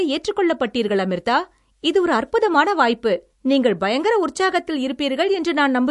ஏற்றுக்கொள்ளப்பட்டீர்கள், அமிர்தா! இது ஒரு அற்புதமான வாய்ப்பு, நீங்கள் பயங்கர உற்சாகத்தில் இருப்பீர்கள் என்று நான்